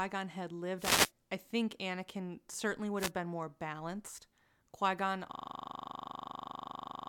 Qui-Gon had lived I I think Anakin certainly would have been more balanced. Qui-Gon